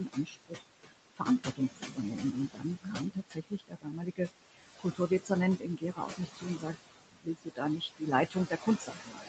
Riesenanspruch, Verantwortung zu übernehmen. Und dann mhm. kam tatsächlich der damalige Kulturdezernent in Gera auf mich zu und sagt, willst du da nicht die Leitung der Kunstsammlung übernehmen? Und